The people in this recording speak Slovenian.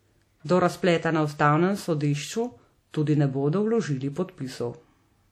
Do razpleta na ustavnem sodišču tudi ne bodo vložili podpisov.